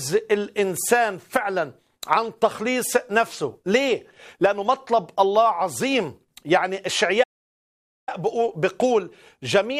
الإنسان فعلا عن تخليص نفسه ليه؟ لأنه مطلب الله عظيم يعني الشعياء بقول جميع